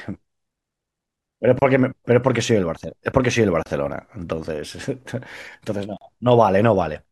Pero es porque, me- pero es porque soy el Barcelona. Es porque soy el Barcelona. Entonces, entonces no, no vale, no vale.